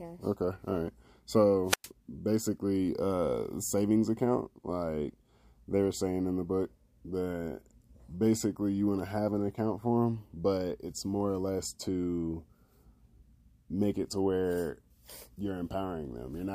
podcast. Okay, all right. So basically, uh, savings account, like they were saying in the book, that basically you want to have an account for them, but it's more or less to make it to where you're empowering them. You're not